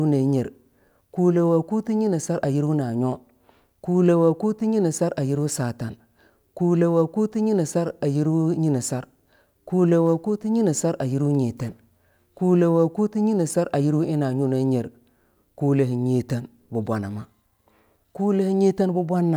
nayer kulewoh kuti nyinesar a yirwu no nyo kulewoh kuti nyinesar a yirwu satan kulewoh kuti nyinesar a yirwu nyina sarkulewa kuti nyinasar a yirwu nyitten kuewo kuti nyinasar a yirwu kulewo kuti nyinasar a yirwu na nyo na nyer kulete nyitten bi bwanama kule he nyiten bi bwanma